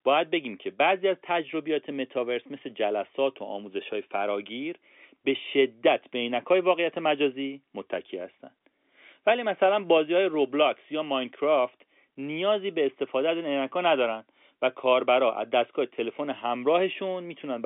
باید بگیم که بعضی از تجربیات متاورس مثل جلسات و آموزش های فراگیر به شدت به اینک های واقعیت مجازی متکی هستند ولی مثلا بازی های روبلاکس یا ماینکرافت نیازی به استفاده از این عینک ندارن و کاربرا از دستگاه تلفن همراهشون میتونن